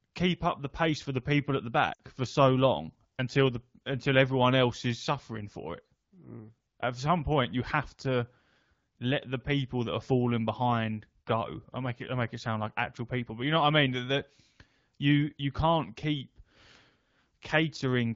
keep up the pace for the people at the back for so long until the until everyone else is suffering for it. Mm. At some point, you have to let the people that are falling behind go. I make it I make it sound like actual people, but you know what I mean. That, that you you can't keep catering